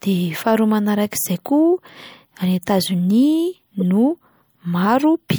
de faharoa manarak'izay koa any Etazonia no maro